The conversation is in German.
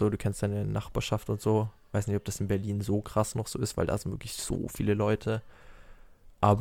so, du kennst deine Nachbarschaft und so. Weiß nicht, ob das in Berlin so krass noch so ist, weil da sind wirklich so viele Leute.